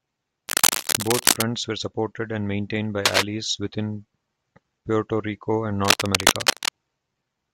Both fronts were supported and maintained by allies within Puerto Rico and North America.